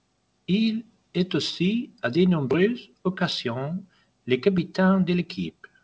Il est aussi à de nombreuses occasions le capitaine de l'équipe.